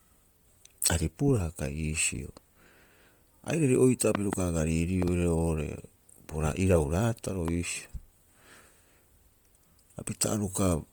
Aripu raata iisio. Airari oitaa piro uka aga riiriiu oirare oo'ore pora irau raataro iisii. Hapita aru uka